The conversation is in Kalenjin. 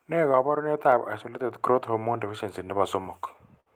Ne kaabarunetap Isolated growth hormone deficiency ne po 3?